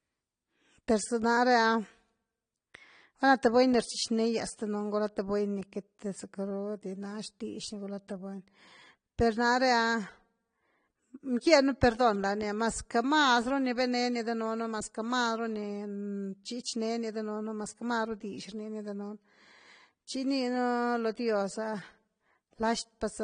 Per zanare ah, valna th buny ni rchichne’gias danunu, gula th buny ni queity sackru’di na xtix nigula th buny, per na’re ah gieñnu perdón lani ah mas’ca mas ru ni veneeni danu mas ‘ca mas ru ni rchichneni danun, mas’ca maru dix rnini danun, chi gininu lo dios ah laxt pasa